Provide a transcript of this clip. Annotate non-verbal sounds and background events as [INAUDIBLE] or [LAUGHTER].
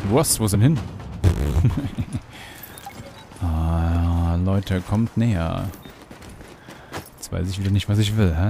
Was? Wo ist denn hin? [LAUGHS] ah, Leute, kommt näher. Jetzt weiß ich wieder nicht, was ich will, hä?